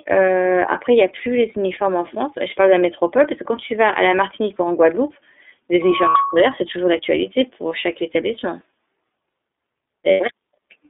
euh, après, il n'y a plus les uniformes en France. Et je parle de la métropole, parce que quand tu vas à la Martinique ou en Guadeloupe, des uniformes scolaires, c'est toujours d'actualité pour chaque établissement. Et ouais.